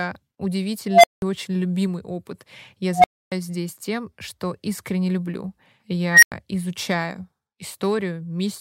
удивительный очень любимый опыт. Я здесь тем, что искренне люблю. Я изучаю историю,